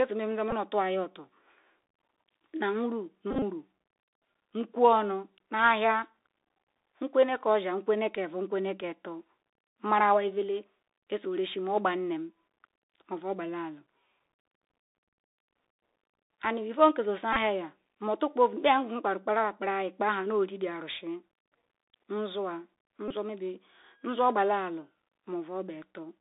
zila marun ieai ala kbe ra shi nzu robba laru mobo